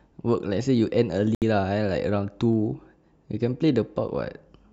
work let's say you end early lah ah lah like around two you can play the pub [what]